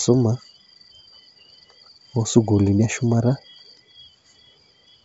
enkisuma too sukuulini eshumata,